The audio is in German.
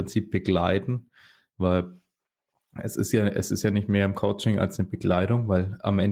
Prinzip begleiten? Weil es ist ja, es ist ja nicht mehr im Coaching als eine Begleitung, weil am Ende